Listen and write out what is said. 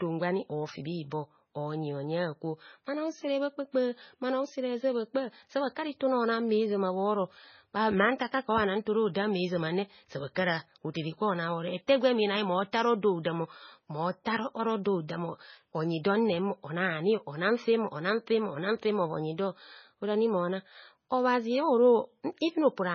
ton gwe ani ofi bhi bo onyi honye a'kwo bhano usere bha kpa kpa, bhanor useve aja bha kpa sabha kara itune ona bhe zam bheroma ntakaka bhana nto ro dam bhe zama re sa bha kara hoteve kwe ona bhoro ete gwem inai mmo ta ro do ho dam mota aro do hodamo onyi dor nnemo onani onani onan fem onan femo ovonyi dor orani mona obhazi ohoro even oporabhanor